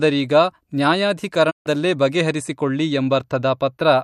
ಆದರೀಗ ನ್ಯಾಯಾಧಿಕರಣದಲ್ಲೇ ಬಗೆಹರಿಸಿಕೊಳ್ಳಿ ಎಂಬರ್ಥದ ಪತ್ರ